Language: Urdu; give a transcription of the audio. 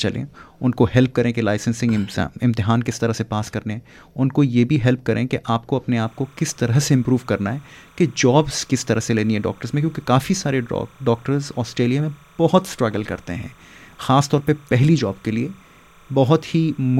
چلیں ان کو ہیلپ کریں کہ لائسنسنگ امتحان کس طرح سے پاس کرنے ان کو یہ بھی ہیلپ کریں کہ آپ کو اپنے آپ کو کس طرح سے امپروو کرنا ہے کہ جابس کس طرح سے لینی ہے ڈاکٹرس میں کیونکہ کافی سارے ڈاکٹرز آسٹریلیا میں بہت اسٹرگل کرتے ہیں خاص طور پہ پہلی جاب کے لیے بہت ہی